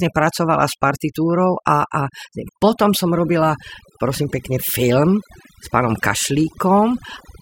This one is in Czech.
pracovala s partitúrou a, a potom som robila, prosím pekne, film s pánom Kašlíkom, e,